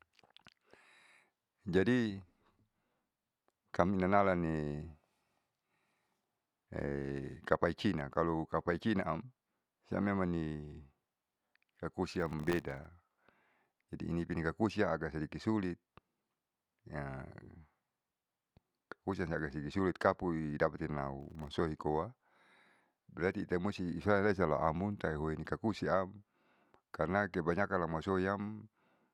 jadi kaminanalani kapai cina kalu kapai cina am siam memani kakusiam beda jadi inipi kakusi yang aga sadiki sulit kakusi yang agak sadiki sulit kapui dapatinau masohi koa berarti itemusti usahalesa aumuntah uoine kakusiam. Karna kebanyakan lamasohiam